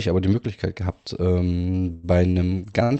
ich aber die Möglichkeit gehabt, ähm, bei einem ganz